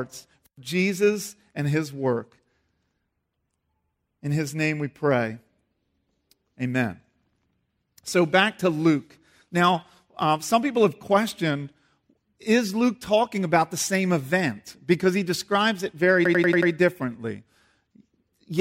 Jesus and his work. In his name we pray. Amen. So back to Luke. Now, uh, some people have questioned is Luke talking about the same event? Because he describes it very differently.